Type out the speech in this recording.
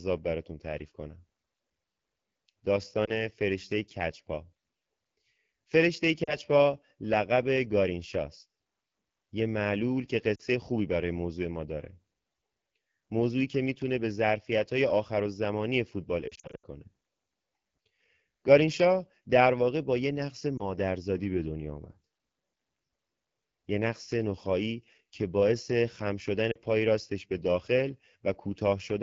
براتون تعریف کنم داستان فرشته کچپا فرشته کچپا لقب گارینشاست یه معلول که قصه خوبی برای موضوع ما داره موضوعی که میتونه به ظرفیت های آخر و زمانی فوتبال اشاره کنه گارینشا در واقع با یه نقص مادرزادی به دنیا آمد یه نقص نخایی که باعث خم شدن پای راستش به داخل و کوتاه شدن